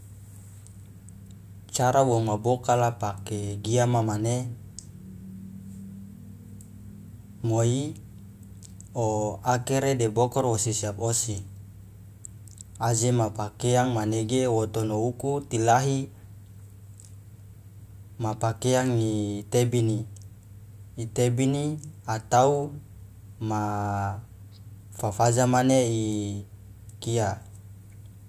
Cara woma bokala pake giama mane moi o akere de bokol wosi siap osi aje ma pakeang manege wo tono uku tilahi ma pakeang itebini itebini atau ma fafaja mane i kia